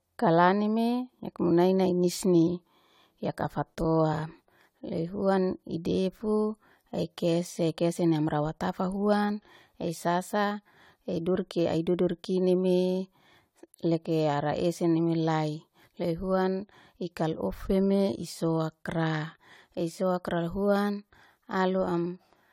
kanani me yak munaina inshni, ya kafatoa luhuan ldifu, ekese, ekese na mrwatafa huan sasa, edurki edurkikini me leke ya raese nu mlai. Luhuan ikalofeme, isoakra, esoakra luhuan alu amsa